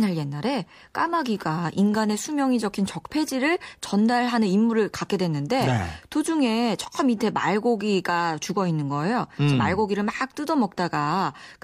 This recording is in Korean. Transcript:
옛날 옛날에 까마귀가 인간의 수명이 적힌 적폐지를 전달하는 임무를 갖게 됐는데 네. 도중에 저 밑에 말고기가 죽어 있는 거예요. 음. 말고기를 막 뜯어 먹다가 그